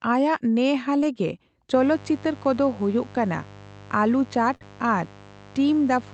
ᱟᱭᱟᱜ ᱱᱮ ᱦᱟᱞᱮ ᱜᱮ ᱪᱚᱞᱚᱛ ᱪᱤᱛᱟᱹᱨ ᱠᱚᱫᱚ ᱦᱳᱭᱳᱜ ᱠᱟᱱᱟ ᱟᱞᱩ ᱪᱟᱴ ᱟᱨ ᱴᱤᱢᱺ ᱫᱟ ᱯᱷᱳᱨᱥ